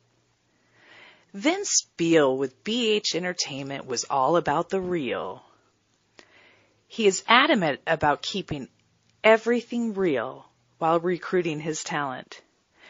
Vince Biel with BH Entertainment was all about the real. He is adamant about keeping everything real while recruiting his talent.